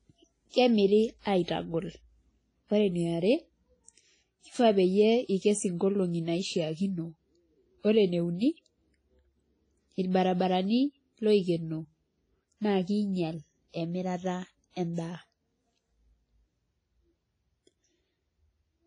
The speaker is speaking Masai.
kemiri atagol , ore eniare kishaa pee ikes inkolongi naishaakino, ore eneuni ilbarabarani lookeno naa king'ial emirata edaa,